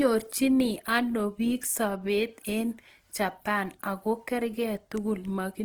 Nyorchiin anoo piik sobep eng japan ago kerkei tugul ...makinae